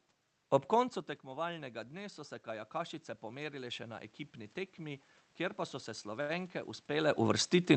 Ob koncu tekmovalnega dne so se kajakašice pomerile še na ekipni tekmi, kjer pa so se Slovenke uspele uvrstiti na zmagovalni oder.